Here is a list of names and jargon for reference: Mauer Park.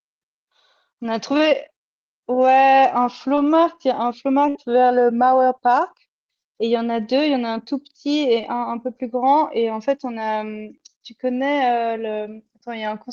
on a trouvé Ouais, un flea il y a un flea vers le Mauer Park et il y en a deux il y en a un tout petit et un un peu plus grand et en fait, on a hem, tu connais, heu, le attends, il y a un